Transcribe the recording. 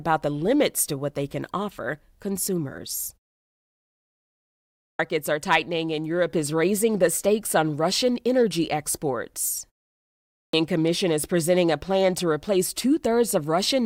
about the limits to what they can offer consumers. markets are tightening, and Europe is raising the stakes on Russian energy exports. Commission is presenting a plan to replace two thirds of Russian